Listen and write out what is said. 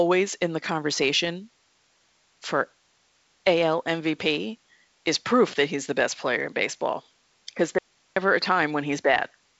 always in the conversation for AL MVP is proof that he's the best player in baseball because never a time when he's bad.